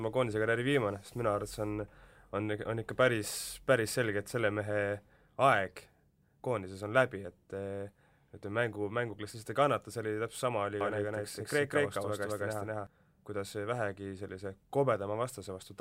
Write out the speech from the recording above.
tema koondise karjääri viimane, sest minu arvates on äh, on, on ikka päris, päris selge, et selle mehe aeg koondises on läbi, et eh, ütleme, mängu, mänguklass lihtsalt ei kannata, see oli täpselt sama, oli ka näiteks Kreeka vastu väga hästi näha, kuidas vähegi sellise kobedama vastase vastu